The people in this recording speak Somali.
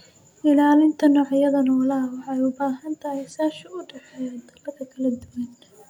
Ilaalinta noocyada noolaha waxay u baahan tahay iskaashi u dhexeeya dalalka kala duwan.